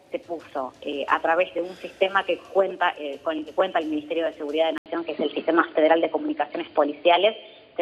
se puso a través de un sistema que cuenta, con el que cuenta el Ministerio de Seguridad de Nación, que es el Sistema Federal de Comunicaciones Policiales, se